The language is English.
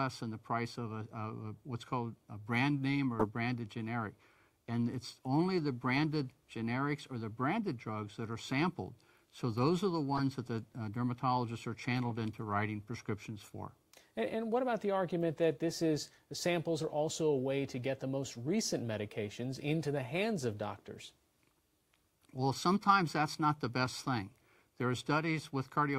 less than the price of a, a, what's called a brand name or a branded generic. And it's only the branded generics or the branded drugs that are sampled. So those are the ones that the uh, dermatologists are channeled into writing prescriptions for. And, and, what about the argument that this is the samples are also a way to get the most recent medications into the hands of doctors? Well, sometimes that's not the best thing. There are studies with